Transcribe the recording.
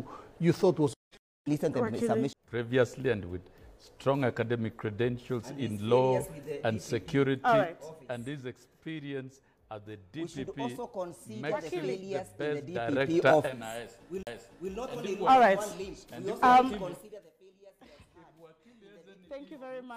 you thought was listen to submissions previously and with strong academic credentials and in law and security right. and his experience at the DPP, we should also consider the failures the in the DPP office. We not only all right. we um, consider the failures Thank you very